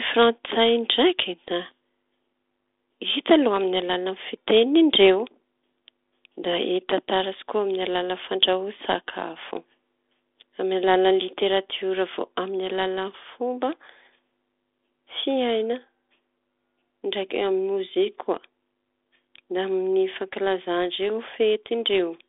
fr- frantsay ndraiky da hita aloha amy alalan'ny fitenindreo da hita aloa amy fiteny ndreo, da hita taratsy koa amy alalan'ny fandrahoan-tsakafo, amy alala literatiora vao amy alala fomba fiaina, ami moziky koa amy fa, kalaza nireo fetindreo